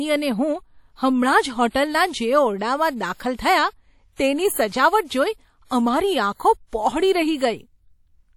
અને હું હમણાં જ હોટલના જે ઓરડામાં દાખલ થયાં, તેની સજાવટ જોઈ અમારી આંખો પહોળી રહી ગઈ.